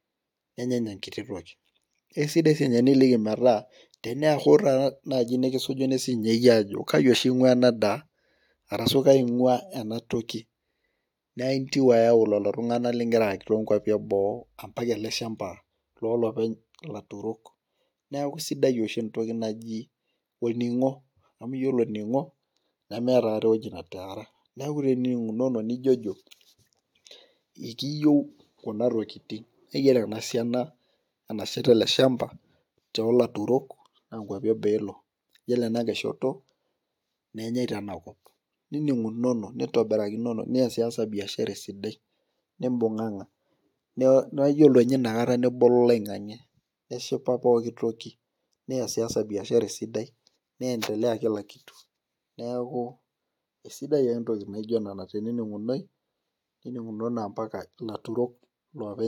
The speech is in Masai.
nenya ninye enkititoki, kisidai naaji niliki siinye meetaa teneya naaji nikisujuni sii ninye iyie ajoki kaji oshi ing'uaa ena daa arasu kaji oshi ing'ua enatoki naa intieu ayau lelo tung'anak loonkuapi eboo, mpaka ele shamba lolopeny laturok neeku kisidai oshi entoki naaji olning'o, amu iyiolo oning'o nemeeta aikata eweji netaara neeku tini ning'unono nijojo ekiyieu kuna tokitin iyiolo ena siana eleshamba naa inkuapi eboo elo iyiolo enang'ae shoto naa kenyae tenakop nining'unono , nintobirakinono niyiolounono, nibung'ang'a ,naa iyiolo ninye inakata nebolo oloing'ang'e neshipa pooki toki niyasiyasa biashara esidai neendelea kila kitu sidai ake tenening'unono ompaka ilaturok iloopeny